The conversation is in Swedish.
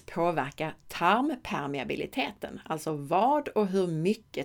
påverka tarmpermeabiliteten, alltså vad och hur mycket